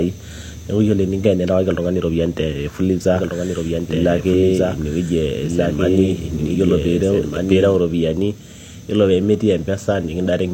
neeku yiolo eninko enirewaki oltung'ani te fuliza ilo ake inewueji e send money yiolo piirew iropiyiani yiolo pemetii mpesa nikindairek